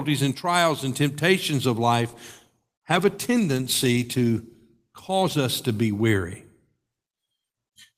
and trials and temptations of life have a tendency to cause us to be weary.